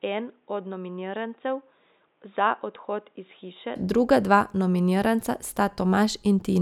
en od nominirancev za odhod iz hiše, druga dva nominiranca sta Tomaž in Tina.